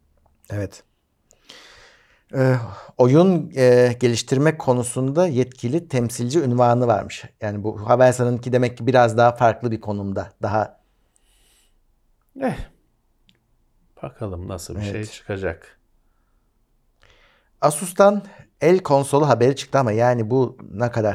Evet. Ee, oyun e, geliştirme konusunda yetkili temsilci ünvanı varmış. Yani bu Havelsan'ınki demek ki biraz daha farklı bir konumda. Daha Eh. Bakalım nasıl bir şey evet. şey çıkacak. Asus'tan el konsolu haberi çıktı ama yani bu ne kadar